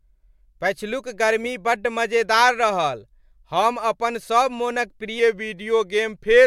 पछिलुक गर्मी बड्ड मजेदार रहल। हम अपन सब मोनक प्रिय वीडियो गेम